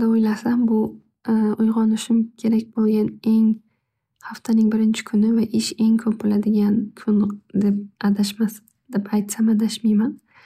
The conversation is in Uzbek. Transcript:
o'ylasam. Bu uyg'onishim kerak bo'lgan eng haftaning birinchi kuni va ish ish eng ko'p bo'ladigan kun desam adashmayman.